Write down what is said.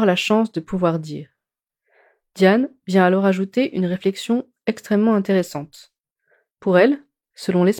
la chance de pouvoir dire. Diane vient alors ajouter une réflexion extrêmement intéressante. Pour elle, selon